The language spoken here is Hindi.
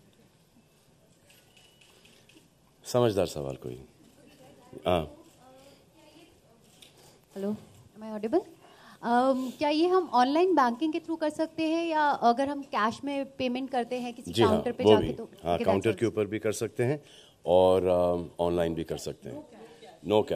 समझदार सवाल कोई हेलो एम ऑडिबल क्या ये हम ऑनलाइन बैंकिंग के थ्रू कर सकते हैं या अगर हम कैश में पेमेंट करते हैं किसी काउंटर हाँ, पे जाके तो हाँ काउंटर के ऊपर भी कर सकते हैं और ऑनलाइन um, भी कर सकते हैं नो